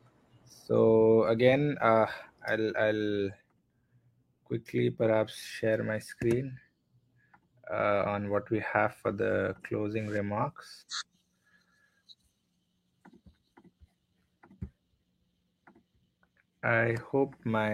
So, again, uh, I'll, I'll quickly perhaps share my screen uh, on what we have for the closing remarks. I hope my